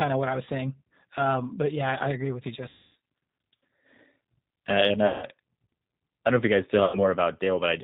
kind of what I was saying. Um, but yeah, I agree with you, Justice. Uh, and I don't know if you guys still more about Dale, but I,